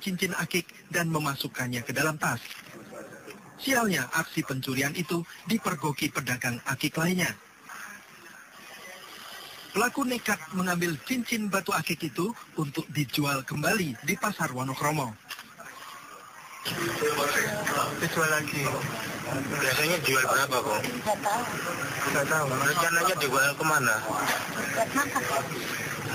cincin akik dan memasukkannya ke dalam tas. Sialnya aksi pencurian itu dipergoki pedagang akik lainnya. Pelaku nekat mengambil cincin batu akik itu untuk dijual kembali di pasar Wonokromo. Dijual lagi. Biasanya jual berapa kok? Tidak tahu. Tidak tahu. Rencananya dijual kemana? Tidak tahu